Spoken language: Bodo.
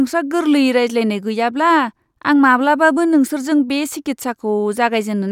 नोंस्रा गोरलै रायज्लायनाय गैयाब्ला, आं माब्लाबाबो नोंसोरजों बे सिकित्साखौ जागायजेननो